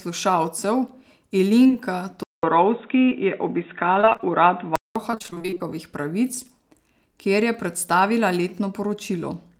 poslušalcev Ilinka Todorovski je obiskala urad Varuha človekovih pravic, kjer je predstavila letno poročilo.